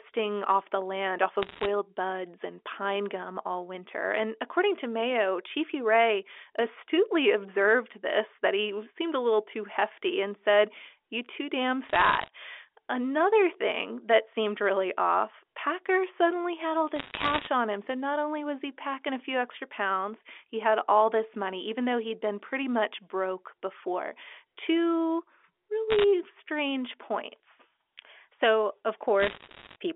existing off the land, off of boiled buds and pine gum all winter. And according to Mayo, Chief Ray astutely observed this, that he seemed a little too hefty, and said, You too damn fat. Another thing that seemed really off, Packer suddenly had all this cash on him. So not only was he packing a few extra pounds, he had all this money, even though he'd been pretty much broke before. Two really strange points. So, of course, people